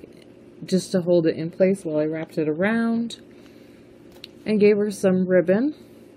just to hold it in place while I wrapped it around and gave her some ribbon.